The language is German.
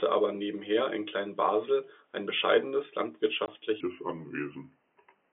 aber nebenher in Kleinbasel ein bescheidenes landwirtschaftliches Anwesen.